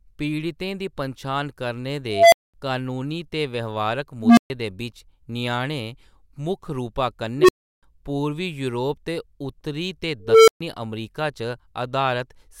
पीड़तें दी पन्छान करने दे कनूनी ते व्यवहारक दे बिच्च, ञ्याणे मुक्ख रूपा कन्नै पूरबी योरप ते उत्तरी ते अमरीका च अधारत